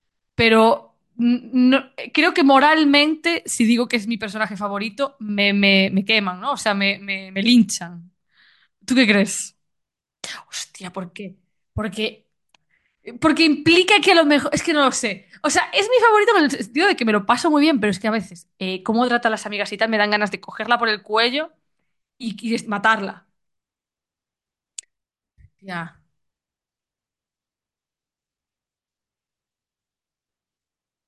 pero no, creo que moralmente, si digo que es mi personaje favorito, me, me, me queman, ¿no? O sea, me, me, me linchan. ¿Tú qué crees? Hostia, ¿por qué? Porque, porque implica que a lo mejor. Es que no lo sé. O sea, es mi favorito en el sentido de que me lo paso muy bien, pero es que a veces, eh, cómo trata a las amigas y tal, me dan ganas de cogerla por el cuello y, y de matarla. Ya.